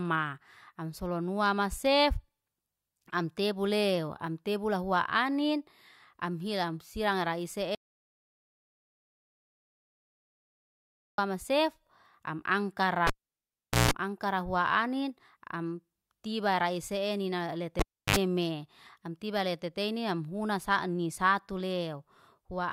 ma. Am solo nua masef, am tebu leu. Am tebu lahua anin, am hilam sirang raise enine hua masef, am angkara. angkara hua anin, am tiba raise anine letete neme. Am tiba letete ne, am huna saa nisatu leu. Hua